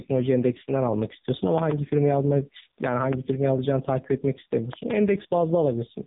teknoloji endeksinden almak istiyorsun ama hangi firmayı almak ist- yani hangi firmayı alacağını takip etmek istemiyorsun. Endeks bazlı alabilirsin.